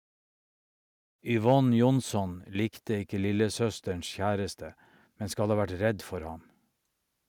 Yvonne Jonsson likte ikke lillesøsterens kjæreste, men skal ha vært redd for ham.